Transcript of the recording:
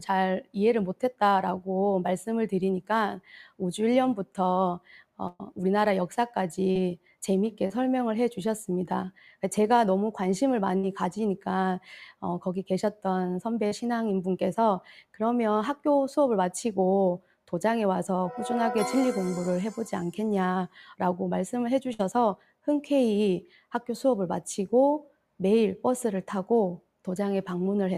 잘 이해를 못했다라고 말씀을 드리니까 우주 1년부터 어, 우리나라 역사까지 재밌게 설명을 해 주셨습니다. 제가 너무 관심을 많이 가지니까 어, 거기 계셨던 선배 신앙인 분께서 그러면 학교 수업을 마치고 도장에 와서 꾸준하게 진리 공부를 해보지 않겠냐라고 말씀을 해주셔서 흔쾌히 학교 수업을 마치고 매일 버스를 타고 도장에 방문을